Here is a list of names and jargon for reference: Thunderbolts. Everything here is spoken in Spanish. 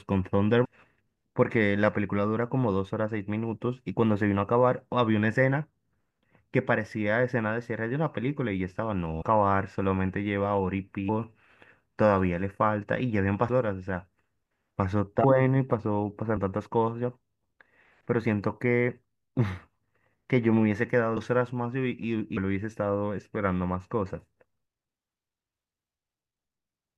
con Thunderbolts, porque la película dura como dos horas seis minutos y cuando se vino a acabar había una escena que parecía escena de cierre de una película y ya estaba, no, acabar, solamente lleva hora y pico, todavía le falta y ya habían pasado horas, o sea, pasó tan bueno y pasó, pasaron tantas cosas, pero siento que... que yo me hubiese quedado dos horas más y, y- igual hubiese estado esperando más cosas.